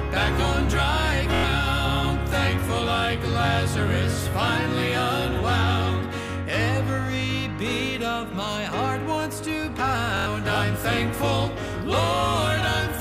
back on dry ground, thankful like Lazarus finally up. my heart wants to pound. I'm thankful, Lord, I'm